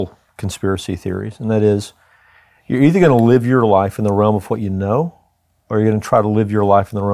conspiracy theories, and that is you're either going to live your life in the realm of what you know or you're going to try to live your life in the realm